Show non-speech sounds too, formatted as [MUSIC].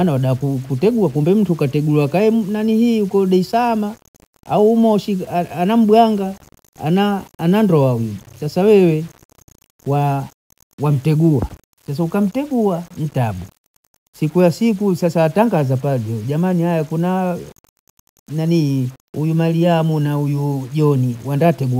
maana wada [HESITATION] ku- kutegua kumbe huyu mtu kategua kae nanihii uko daesaama au umoshiga anambwanga [HESITATION] ana ndoa huyu, sasa weye [HESITATION] wa- wamtegua sasa ukamtegua ni tabu, siku ya siku sasa watangaza padri huyu jamani aya kuna [HESITATION] nanii huyu mariamu na huyu joni wenda